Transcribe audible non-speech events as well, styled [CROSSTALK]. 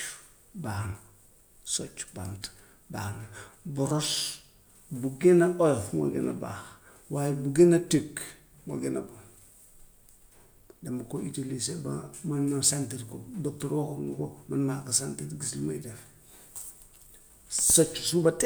baax na, socc bant baax na, boros bu gën a oyof moo gën a baax, waaye bu gën a tëkk moo gën a bon [NOISE] dama ko utiliser ba [NOISE] man ma sentir ko, docreur waxuma ko, man maa ko sentir gis lu muy def [NOISE] socc subateel